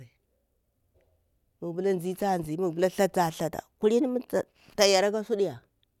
mgupul nzita nzi mnuguplah thlatah ta thlatah kulini tayara kah suɗiya